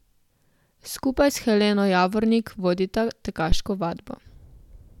Skupaj s Heleno Javornik vodita Tekaško vadbo.